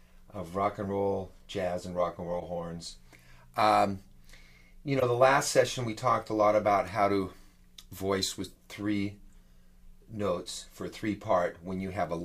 of Rock and Roll Jazz and Rock and Roll Horns. Um, you know, the last session we talked a lot about how to voice with three notes for three part when you have a